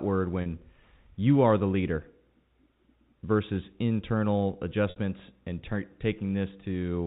outward when you are the leader versus internal adjustments and ter- taking this to